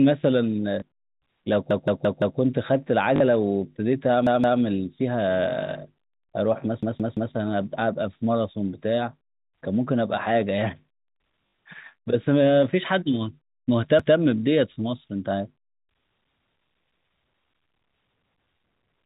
مثلا لو كنت خدت العجلة وابتديت اعمل فيها اروح مثلا ابقى, أبقى في ماراثون بتاع كان ممكن ابقى حاجة يعني بس ما فيش حد مه- مهتم بديت في مصر انت عارف